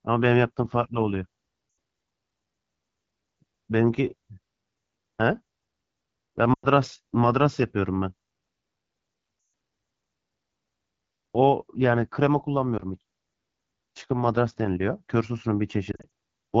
Ama benim yaptığım farklı oluyor. Benimki he? Ben madras madras yapıyorum ben. O yani krema kullanmıyorum hiç. Çıkın madras deniliyor. Kör sosunun bir çeşidi. Bu